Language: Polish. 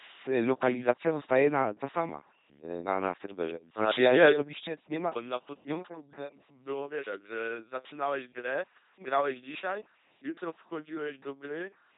Lokalizacja zostaje na, ta sama y, na, na serwerze. Znaczy, A, ja nie. osobiście nie ma. Bo na tak, początku tak, było wiesz, jak, że zaczynałeś grę, grałeś dzisiaj, jutro wchodziłeś do gry